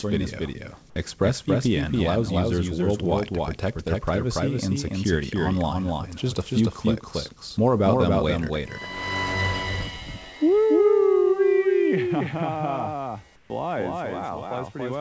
this video. ExpressVPN allows users worldwide to protect their privacy and security online with just a few clicks. More about them later. flies. Wow, flies pretty